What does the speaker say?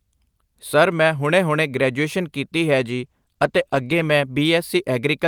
sir ਮੈਂ ਹੁਣੇ-ਹੁਣੇ graduation ਕੀਤੀ ਹੈ ਜੀ ਅਤੇ ਅੱਗੇ ਮੈਂ ਬੀ ਐੱਸ ਸੀ ਐਗਰੀਕਲਚਰ